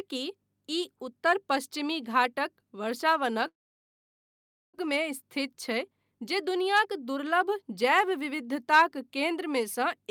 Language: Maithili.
ई उत्तर पश्चिमी घाटक वर्षावनक लगमे स्थित छै, जे दुनियाक दुर्लभ जैव विविधताक केन्द्रमे सऽ